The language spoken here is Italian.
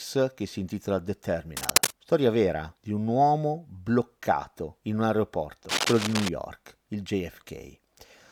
che si intitola The Terminal. Storia vera di un uomo bloccato in un aeroporto, quello di New York, il JFK